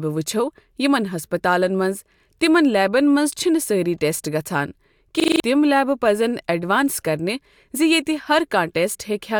وٕچھو یِمن ہسپتالن منٛز۔ تٔمن لیبن منٛز چِھنہٕ سأری ٹیسٹ گژھان۔ کیٚنٛہہ تم لیبہٕ پزن ایٚڈوانس کرنہِ زِ ییٚتہِ ہر کانٛہہ ٹیسٹ ہیٚکہِ ہا